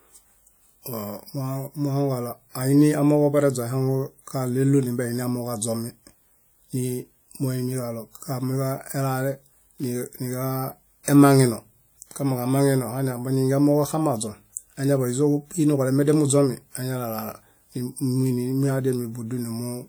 Õõ muhaŋu- muhaŋuġaɭo ainiamooġo bareźon áhaŋukaɭelo nimbeiniamooġoaźomi. Ni moimiġaɭo kamiġaelale ni- niġaemaŋeno, kumiġamaŋeno hanibaningeamooġo axameźon, áñaḃanizoġupi nuġulemediamuźomi, añalalaa ni- nimuini mími adiami buduñ